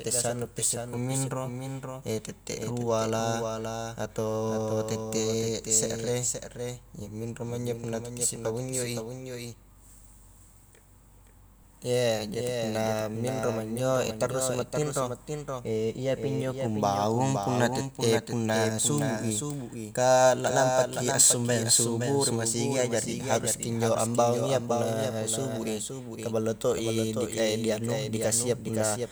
biasa tette sianupi isse ku minro, tette rua lah atau tette sekre, jadi minroma injo punna tette sipakunjoi, jari punna minroma injo tarrusuma tinro, iyapi injo ku mbaung punna tet punna subuh i, ka la lampaki a sumbayang subuh ri masigi a jari haruski injo ambaung iya punna subuh, i ka ballo toi dik di anu di kasia